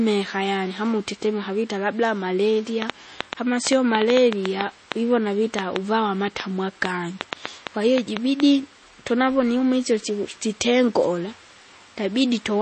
yaani kama utetemeka vita labda maleria. Kama sio maleria ivona vita uvawa matamwa amatamwa akangi. Kwahiyo jibidi, tunao niumwe isyo sili sitengola, itabidi tuwai